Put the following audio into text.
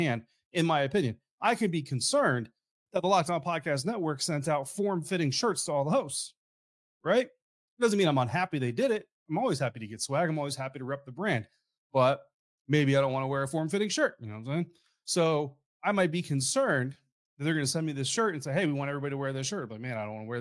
hand, in my opinion. I could be concerned that the Locked On Podcast Network sent out form fitting shirts to all the hosts, right? It doesn't mean I'm unhappy they did it. I'm always happy to get swag. I'm always happy to rep the brand, but maybe I don't want to wear a form fitting shirt. You know what I'm saying? So I might be concerned that they're going to send me this shirt and say, Hey, we want everybody to wear this shirt. But man, I don't want to wear